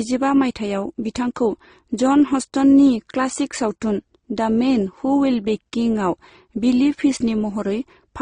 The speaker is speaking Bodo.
स्निजिबा मायथाइयाव बिथांखौ जन हस्टननि क्लासिक सावथुन 'the' man who would be king' आव बिली फिशनि महरै